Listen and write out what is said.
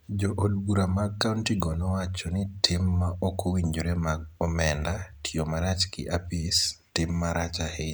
Jo od bura mar kaonti go nowacho ni tim ma ok owinjore mag omenda, tiyo marach gi apis, tim marach ahinya